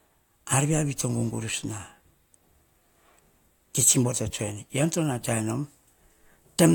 Ar viavi to gugurus nah. Ean to nataino poh